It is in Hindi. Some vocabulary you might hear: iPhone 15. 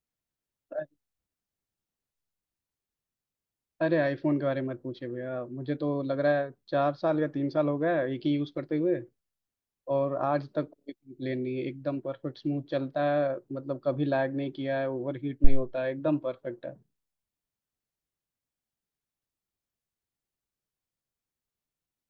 अ- अरे आईफोन के बारे में मत पूछिए भैया मुझे तो लग रहा है चार साल या तीन साल हो गया है एक ही यूज़ करते हुए और आज तक कोई कंप्लेन नहीं है एकदम परफेक्ट स्मूथ चलता है मतलब कभी लैग नहीं किया है ओवर हीट नहीं होता है एकदम परफेक्ट है